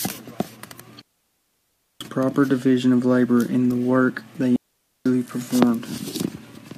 proper division of labor in the work they individually performed.